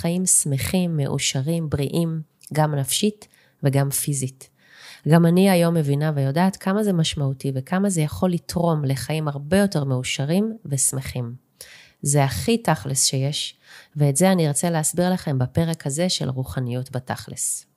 חיים שמחים, מאושרים, בריאים, גם נפשית וגם פיזית. גם אני היום מבינה ויודעת כמה זה משמעותי וכמה זה יכול לתרום לחיים הרבה יותר מאושרים ושמחים. זה הכי תכלס שיש, ואת זה אני ארצה להסביר לכם בפרק הזה של רוחניות בתכלס.